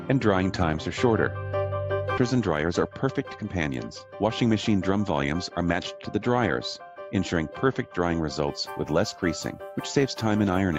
and drying times are shorter. washers and dryers are perfect companions. Washing machine drum volumes are matched to the dryers, ensuring perfect drying results with less creasing, which saves time in ironing.